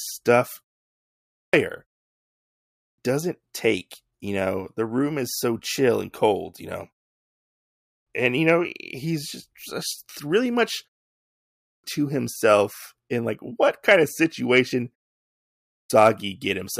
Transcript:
stuff to fire, doesn't take. You know, the room is so chill and cold, you know. and, you know, he's just, just really much to himself in like what kind of situation Usagi get himself